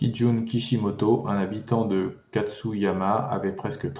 Kijun Kishimoto, un habitant de Katsuyama, avait presque